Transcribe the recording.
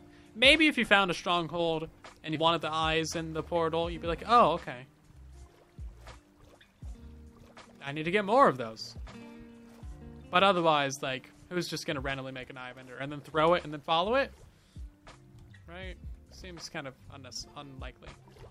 maybe if you found a stronghold and you one of the eyes in the portal, you'd be like, oh, okay. I need to get more of those. But otherwise, like, who's just going to randomly make an eye of Ender and then throw it and then follow it? Right? Seems kind of un unlikely.